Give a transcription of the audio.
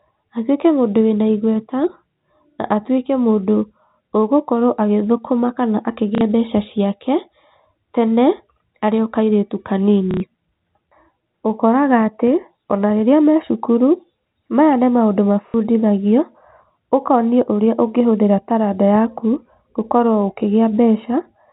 atũĩke mũndũ wĩna ĩgweta na atũĩke mũndũ ũgũkorwo agĩthũkũma kana akĩgĩa mbeca ciake tene arĩ o kairĩtu kanini. Ũkoraga atĩ ona rĩrĩa me cukuru maya nĩ maũndũ mabundithagio ũkonio ũrĩa ũngĩhũthĩra taranda yaku gũkorwo ũkĩgĩa mbeca